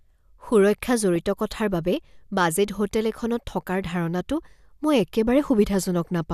সুৰক্ষা জড়িত কথাৰ বাবে বাজেট হোটেল এখনত থকাৰ ধাৰণাটো মই একেবাৰে সুবিধাজনক নাপাওঁ।